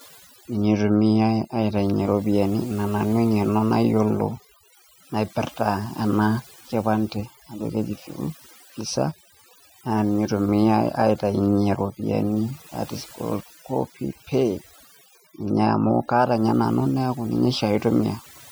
ninye etumiae aitainye ropiyiani ana nanu eng'eno nayiolo napirta ana kipande ajo keji visa naa ninye itumiae aitainye ropiyiani, at score copy pay amu kaata ninye nanu naaku ninye shaake aitumia.